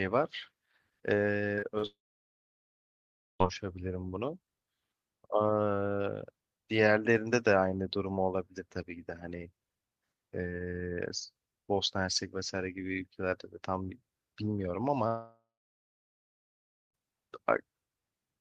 var. Ee, öz- konuşabilirim bunu. Ee, diğerlerinde de aynı durumu olabilir tabii ki de. Hani ee, Bosna Hersek vesaire gibi ülkelerde de tam bi- bilmiyorum ama A-